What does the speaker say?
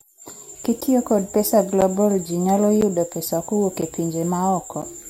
kitiyo kod mpesa Global, ji nyalo yudo pesa kowuok e pinje maoko